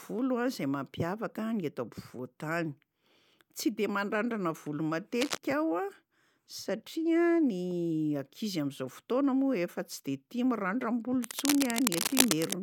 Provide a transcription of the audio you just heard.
volo a zay mampiavaka ny eto ampovoan-tany. Tsy de mandrandrana volo matetika aho a satria ny ankizy amin'izao fotoana moa efa tsy de tia mirandram-bolo intsony a ny eto Imerina.